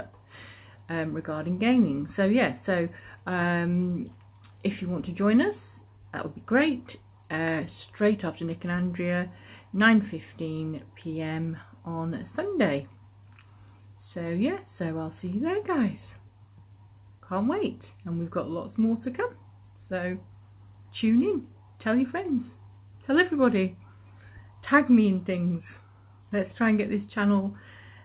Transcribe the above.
up um, regarding gaming so yeah so um, if you want to join us that would be great uh, straight after Nick and Andrea 9.15pm on Sunday. So yeah, so I'll see you there guys. Can't wait. And we've got lots more to come. So tune in, tell your friends, tell everybody, tag me in things. Let's try and get this channel